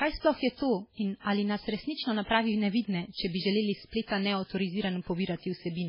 Kaj sploh je to in ali nas resnično napravi nevidne, če bi želeli s spleta neavtorizirano pobirati vsebine?